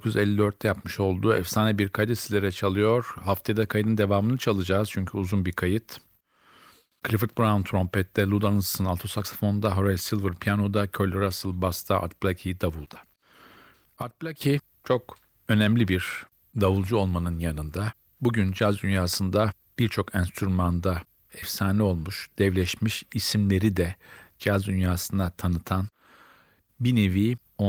1954'te yapmış olduğu efsane bir kaydı sizlere çalıyor. Haftada kaydın devamını çalacağız çünkü uzun bir kayıt. Clifford Brown trompette, Lou Donaldson alto saksafonda, Horace Silver piyanoda, Curly Russell basta, Art Blakey davulda. Art Blakey çok önemli bir davulcu olmanın yanında bugün caz dünyasında birçok enstrümanda efsane olmuş, devleşmiş isimleri de caz dünyasına tanıtan bir nevi